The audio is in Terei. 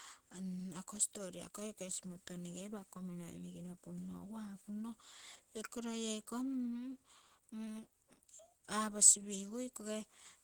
ako story ako ikoge simoto nege apakominoi migino pumno egu apumno eke loi eiko aposipisu ikoge,